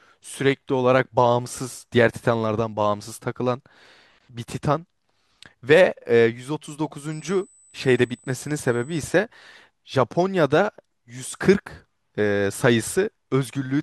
sürekli olarak bağımsız, diğer Titanlardan bağımsız takılan bir Titan ve e, 139. şeyde bitmesinin sebebi ise Japonya'da 140 e, sayısı özgürlüğü